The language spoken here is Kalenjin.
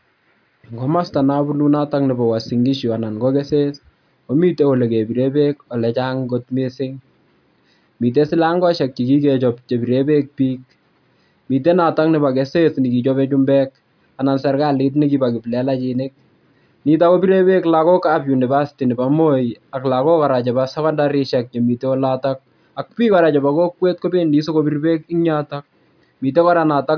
Eng' komosta nabunu nebo Uasin Gishu anan ko keses komitei ole kebire beek ole chang' kot mising mitei silangoshek chekikechop chebire beek biik mitei noto nebo keses nikichobei chumbek anan serikalit nekibo kiplelakinik nito kobire beek lagokab university nebo moi ak lagok kora chebo sekondarishek chemitei oloto ak biik kora chebo kokwet kobendi sikobir beek eng' yoto mitei kora